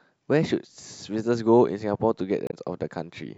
where should visitors go in Singapore to get a of the country